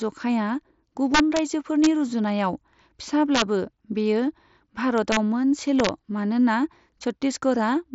रुजुज'खाया गुबुन रायजोफोरनि रुजुनायाव फिसाब्लाबो बेयो भारतआव मोनसेल' मानोना छत्तीसगढ़आ